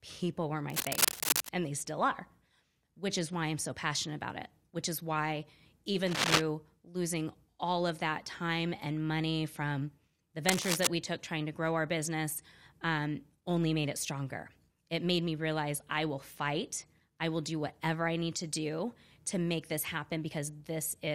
People were my thing, and they still are, which is why I'm so passionate about it, which is why even through losing all of that time and money from the ventures that we took trying to grow our business um, only made it stronger it made me realize I will fight. I will do whatever I need to do to make this happen because this